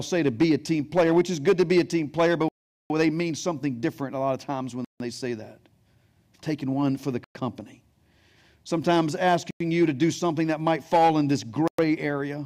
say, to be a team player, which is good to be a team player, but they mean something different a lot of times when they say that. Taking one for the company. Sometimes asking you to do something that might fall in this gray area,